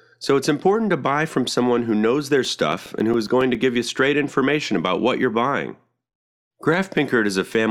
So it's important to buy from someone who knows their stuff and who is going to give you straight information about what you're buying. Graf Pinkert is a family